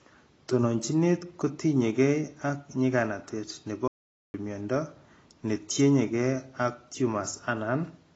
Tononjinet kotinyegei ak nyiganatet nebo miondo netienyegei ak tumors anan